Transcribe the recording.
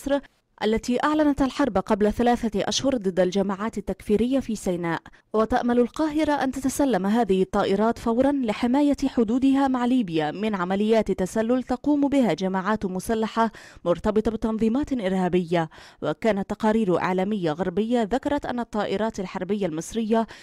مصر التي أعلنت الحرب قبل ثلاثة أشهر ضد الجماعات التكفيرية في سيناء وتأمل القاهرة أن تتسلم هذه الطائرات فورا لحماية حدودها مع ليبيا من عمليات تسلل تقوم بها جماعات مسلحة مرتبطة بتنظيمات إرهابية وكانت تقارير إعلامية غربية ذكرت أن الطائرات الحربية المصرية